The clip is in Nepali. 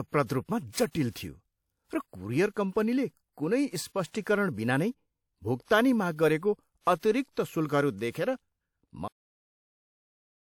कष्टप्रद रूपमा जटिल थियो, र कुरियर कम्पनीले कुनै स्पष्टीकरण बिना नै भुक्तानी माग गरेको अतिरिक्त शुल्कहरू देखेर